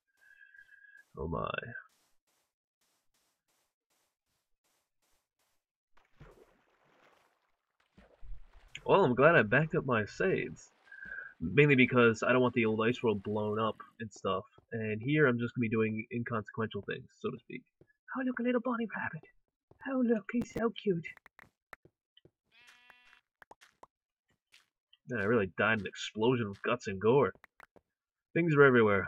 Oh my. Well, I'm glad I backed up my saves. Mainly because I don't want the old ice world blown up and stuff. And here I'm just going to be doing inconsequential things, so to speak. Oh, look, a little bunny rabbit. Oh, look, he's so cute. Yeah, I really died in an explosion of guts and gore. Things are everywhere,